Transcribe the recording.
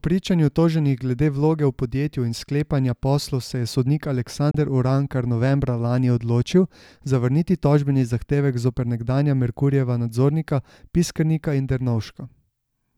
pričanju toženih glede vloge v podjetju in sklepanja poslov se je sodnik Aleksander Urankar novembra lani odločil zavrniti tožbeni zahtevek zoper nekdanja Merkurjeva nadzornika Piskernika in Dernovška.